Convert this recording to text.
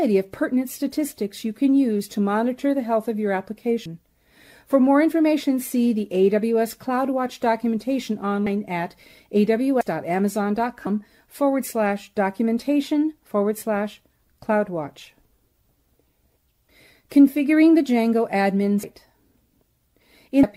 of pertinent statistics you can use to monitor the health of your application. For more information, see the AWS CloudWatch documentation online at aws.amazon.com forward slash documentation forward slash CloudWatch. Configuring the Django admin site. In step,